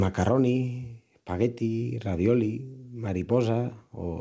Macarronis, espaguetis, raviolis, mariposas o